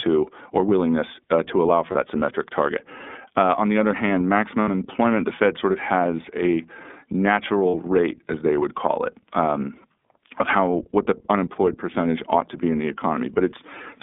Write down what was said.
to or willingness uh, to allow for that symmetric target. Uh, on the other hand, maximum employment, the Fed sort of has a natural rate, as they would call it. Um, of how what the unemployed percentage ought to be in the economy. But it's it's